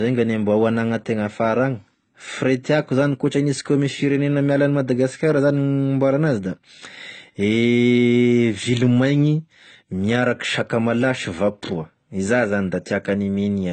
enga anie mba ho anagnategna afara agny f'raha e tiako zany k'otrany hoe misy firenena miala an'i Madagasikara zany gn'agnamboragn' enazy da vily maigny miaraky sakamala sy vapoa iza zany da tiako any menu